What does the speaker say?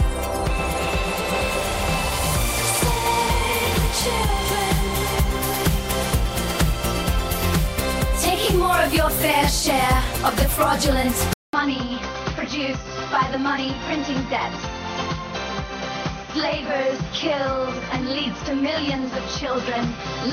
Taking more of your fair share of the fraudulent money produced by the money printing debt. Slavers, kills, and leads to millions of children